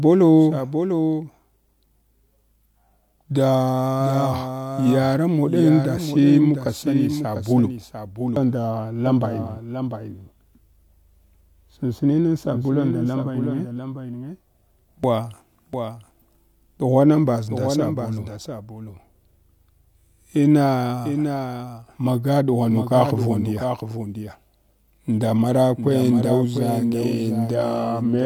Sabulu, dayarenmu ɗin da shi muka sani sabulu nda lambayanga samsninang sabula nda lambayangna wa ɗughwana mbaʒ nda sabulu ina maga ɗughwanuka ghvundiya nda marakwe, nda uʒange nda